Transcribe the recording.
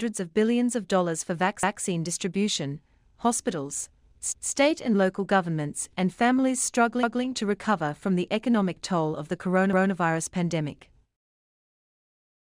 of billions of dollars for vaccine distribution, hospitals, state and local governments, and families struggling to recover from the economic toll of the coronavirus pandemic.